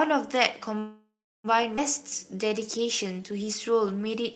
all of that combined West's dedication to his role made it